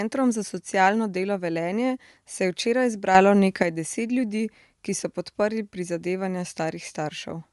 Centrom za socialno delo Velenje se je včeraj zbralo nekaj deset ljudi, ki so podprli prizadevanja starih staršev.